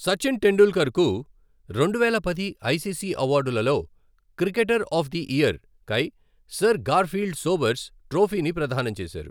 సచిన్ టెండూల్కర్కు రెండువేల పది ఐసీసీ అవార్డులలో క్రికెటర్ ఆఫ్ ది ఇయర్ కై సర్ గార్ఫీల్డ్ సోబర్స్ ట్రోఫీని ప్రదానం చేశారు.